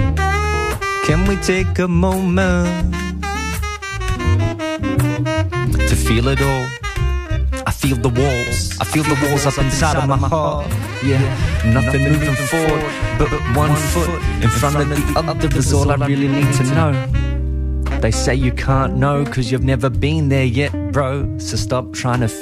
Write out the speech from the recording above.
Can we take a moment to feel it all? feel the walls. I feel the walls up inside of my heart. Yeah, nothing moving forward, but one foot in front of the other is all I really need to know. They say you can't know because you've never been there yet, bro. So stop trying to